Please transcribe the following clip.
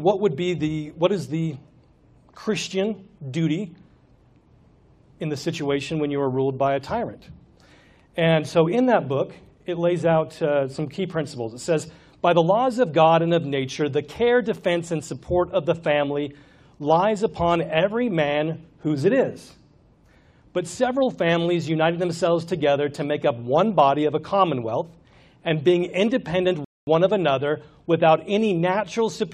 what would be the what is the Christian duty in the situation when you are ruled by a tyrant. And so in that book, it lays out uh, some key principles. It says, By the laws of God and of nature, the care, defense, and support of the family lies upon every man whose it is. But several families united themselves together to make up one body of a commonwealth, and being independent one of another without any natural